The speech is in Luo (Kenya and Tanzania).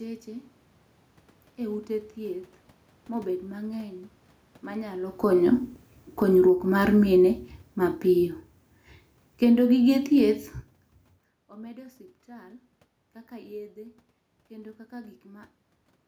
lakteche e ute thieth ma obet mang'eny ma nyalo konyo konyruok mar mine ma piyo kendo gige thieth omed e osiptal kaka yedhe, kendo kaka gik ma